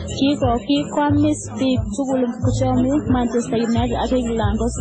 Kikaomis biik chuk, cheboiboichino, Manchester United ak England ko